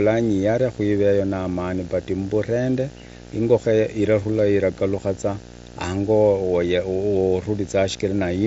mukulanyiree ali- lakhii iveo na amani, but muvurendee ingokhoo irurulao. ilaka lukhaa tsaa angoo wuwo. wawarulutsiaa. Sichira na